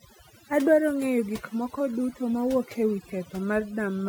Adwaro ng'eyo gik moko duto mawuok ewi ketho mar dam